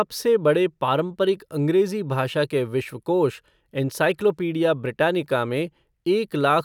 सबसे बड़े पारंपरिक अंग्रेजी भाषा के विश्वकोश, एनसाइक्लोपीडिया ब्रिटानिका में एक लाख